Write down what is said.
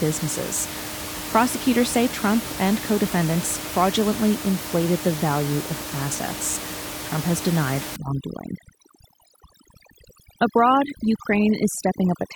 businesses. Prosecutors say Trump and co defendants fraudulently inflated the value of assets. Trump has denied wrongdoing. Abroad, Ukraine is stepping up